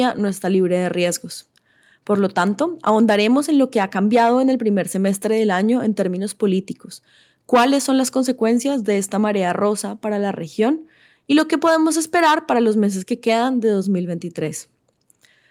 no está libre de riesgos. Por lo tanto, ahondaremos en lo que ha cambiado en el primer semestre del año en términos políticos, cuáles son las consecuencias de esta marea rosa para la región y lo que podemos esperar para los meses que quedan de 2023.